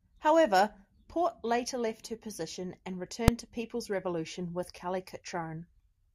However, Port later left her position and returned to People's Revolution with Kelly Cutrone.